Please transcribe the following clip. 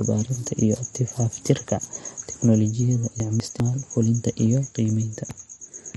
barbaarinta, iyo tifaftirka tignoolajiyada), isticmaal (fulinta iyo qiimaynta)